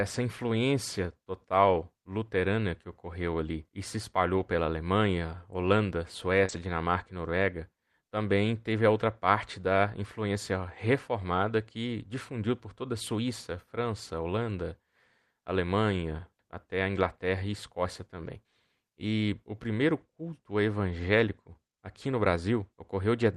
essa influência total luterana que ocorreu ali e se espalhou pela Alemanha, Holanda, Suécia, Dinamarca e Noruega, também teve a outra parte da influência reformada que difundiu por toda a Suíça, França, Holanda, Alemanha, até a Inglaterra e Escócia também. E o primeiro culto evangélico aqui no Brasil ocorreu dia